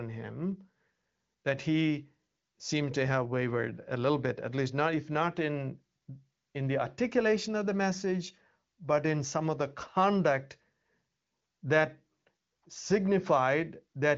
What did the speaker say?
him that he seemed to have wavered a little bit, at least not if not in in the articulation of the message, but in some of the conduct that signified that